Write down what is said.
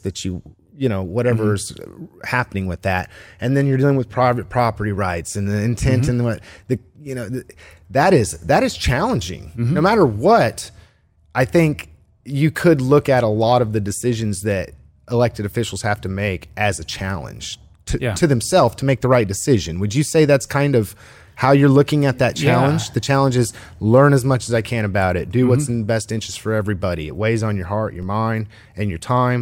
that you you know whatever's mm-hmm. happening with that and then you're dealing with private property rights and the intent mm-hmm. and what the you know the, that is that is challenging. Mm-hmm. No matter what, I think you could look at a lot of the decisions that elected officials have to make as a challenge to, yeah. to themselves to make the right decision. Would you say that's kind of how you're looking at that challenge? Yeah. The challenge is learn as much as I can about it, do mm-hmm. what's in the best interest for everybody. It weighs on your heart, your mind, and your time,